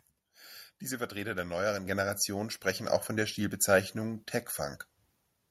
Diese Vertreter der neueren Generation sprechen auch von der Stilbezeichnung Tek Funk.